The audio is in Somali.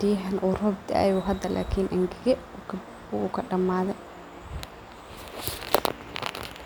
beyahan rob daay oo hada kadamade oo angage.